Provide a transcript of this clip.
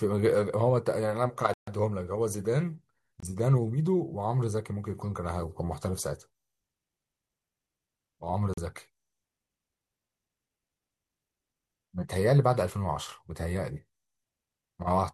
في مج- هو ت- يعني انا ممكن اعدهم لك هو زيدان زيدان وميدو وعمرو زكي ممكن يكون كان هو كان محترف ساعتها وعمرو زكي متهيألي بعد 2010 متهيألي ما هو